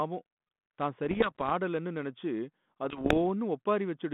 பாவம்! தான் சரியா பாட்டு பாடலனு நினைச்சு அது ஓன்னு ஒப்பாரி வச்சிடுச்சு